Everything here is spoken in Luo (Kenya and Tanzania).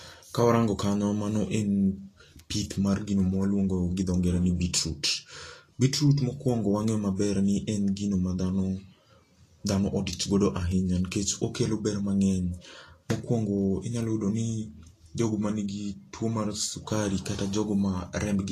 Kawarango kanyo mano en pith gino mwaluongo gi dho ngere ni beetroot. beetroot mokwongo wang'eyo maber ni en gino ma dhano dhano odich godo ahinya nikech okelo ber mang'eny. Mokwongo, inyalo yudo ni, jogo ma nigi tuo mar sukari kata jogo ma remb gi